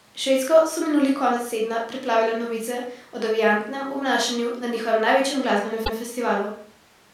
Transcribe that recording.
Švedsko so minuli konec tedna preplavile novice o deviantnem obnašanju na njihovem največjem glasbenem festivalu.